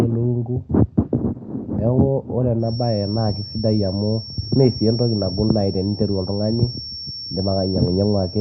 elukungu neaku ore ena bae na kesidai amu mentoki nagol duo nai teneinteru oltungani ,indim ake ainyangunyangu akiti